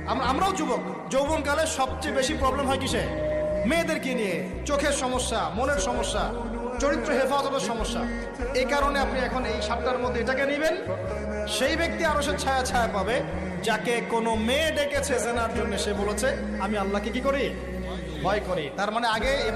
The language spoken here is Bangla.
আমরাও যুবক যৌবনকালে সবচেয়ে বেশি প্রবলেম হয় কিসে মেয়েদেরকে নিয়ে চোখের সমস্যা মনের সমস্যা চরিত্র হেফাজতের সমস্যা এই কারণে আপনি এখন এই সাতটার মধ্যে এটাকে নেবেন সেই ব্যক্তি আরো সে ছায়া ছায়া পাবে যাকে কোনো মেয়ে ডেকেছে জেনার জন্য সে বলেছে আমি আল্লাহকে কি করি ভয় করি তার মানে আগে